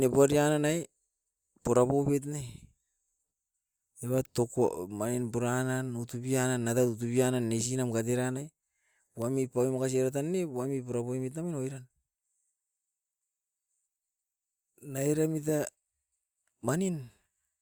ne borian nanai purapouit ne. Eva toko omain puran nan utubian nan natau tubian nan nesinam kateran nai, wami pau makasi era tan ne, wami purapoimit nanga oiran. Na era muita manin